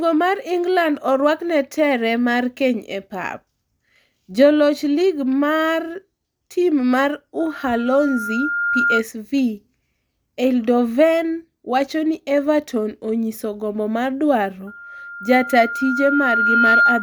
mar England orwakne tere mar keny e pap. Joloch lig mar tim mar Uholanzi PSV Eindhoven wacho ni Everton onyiso gombo mar dwaro ja taa tije margi mar